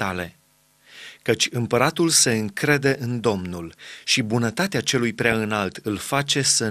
tale căci împăratul se încrede în Domnul și bunătatea celui prea înalt îl face să